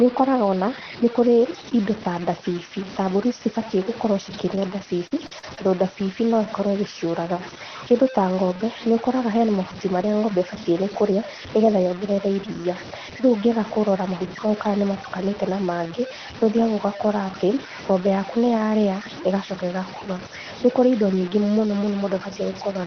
nĩũkoraga ona, nĩ kũrĩ indo ta ndabibi, ta mbũri citibatiĩ gũkorwo cikĩrĩa ndabibi, tondũ ndabibi noĩkorwo ĩgĩciũraga, kĩndũ ta ng'ombe nĩũkoraga hena mahuti marĩa ng'ombe ĩbatiĩ nĩ kũrĩa nĩgetha yongerere iria, rĩu ũngĩaga kũrora mahuti mau kana nĩmatukanĩte na mangĩ, ũthiaga ũgakora atĩ, ng'ombe yaku nĩyarĩa, ĩgacoka ĩgakua. Nĩ kũrĩ indo nyingĩ mũno mũno mũndũ abatiĩ kũrora,